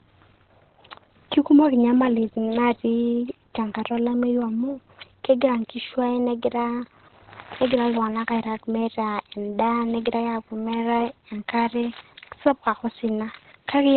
Kikumok inyamalitin natii tenkata olameyu amu, kegira nkishu ae negira iltung'anak airrag meeta endaa, negirai apuo meetae enkare, supa osina. Kake